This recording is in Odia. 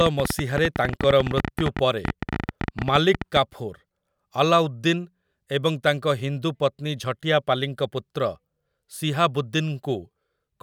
ମସିହାରେ ତାଙ୍କର ମୃତ୍ୟୁ ପରେ, ମାଲିକ୍ କାଫୁର୍ ଆଲାଉଦ୍ଦିନ୍ ଏବଂ ତାଙ୍କ ହିନ୍ଦୁ ପତ୍ନୀ ଝଟ୍ୟାପାଲିଙ୍କ ପୁତ୍ର ଶିହାବୁଦ୍ଦିନ୍‌ଙ୍କୁ